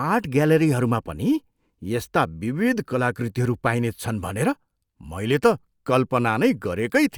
art ग्यालरीहरूमा पनि यस्ता विविध कलाकृतिहरू पाइनेछन् भनेर मैले त कल्पना नै गरेकै